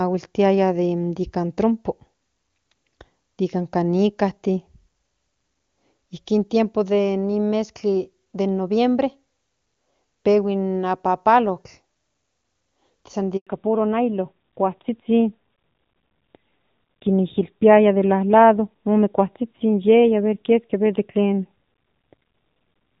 Omahuiltiaya de nika in trompo nika canicatin ijkin tiempos den noviembre pehui in apapalotl san de nika puro nailo kuazhizhin kinishilpiaya de lalado ome kuazhizhin yei aver de kie keski de